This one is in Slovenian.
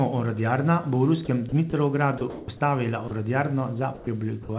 orodjarna bo v ruskem Dmitrovgradu postavila orodjarno za preoblikovanje